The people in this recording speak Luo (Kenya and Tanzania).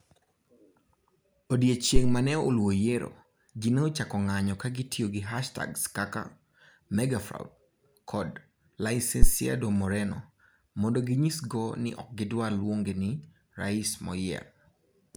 Odiechieng ' ma ne oluwo yiero, ji ne ochako ng'anyo ka gitiyo gi hashtags kaka #Megafraude kod #LicenciadoMoreno, mondo ginyisgo ni ok gidwar luonge ni "Rais Moyier":